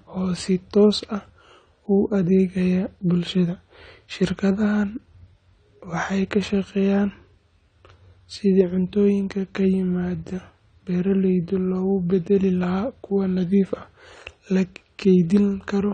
oo si toos ah ugu adeegaya bulshada. Shirkadahan waxay ka shaqeeyaan sidii cuntooyinka ka yimaada beeraleyda loogu beddeli lahaa kuwo nadiif ah, la keydin karo